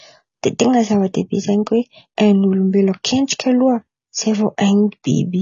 de tena zava-dehibe zen̈y koa hoe ain̈y ny olombelon̈o akendriky aloha zay vô hain̈y biby;